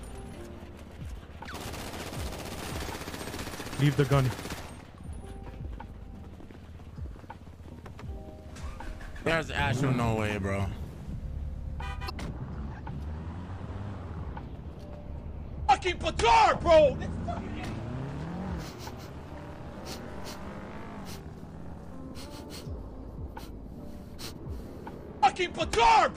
Leave the gun There's actual no way, bro. fucking bizarre, bro! fucking bizarre,